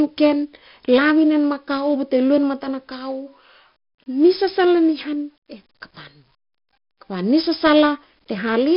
ken. labin enma kawu bte luenm tana kawu. ni sasala ni han ekpa nu. Kba ni sasala te haline